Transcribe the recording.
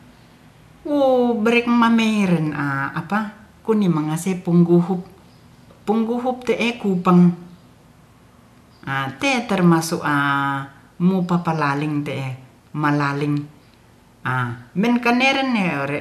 wo berek mameren a kuni mangase pungguhuk, pungguhuk mangase kupang a te termasuk mupapalaling te'e malaling a menkaneren nere